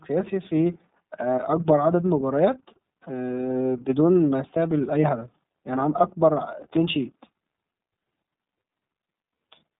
القياسي في آه، أكبر عدد مباريات آه، بدون ما يستقبل أي هدف يعني عم أكبر كلين شيت